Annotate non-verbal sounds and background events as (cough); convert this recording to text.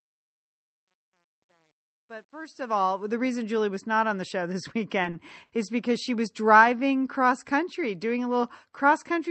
trends we're going to talk about today. But first of all, the reason Julie was not on the show (laughs) this weekend is because she was driving cross country, doing a little cross country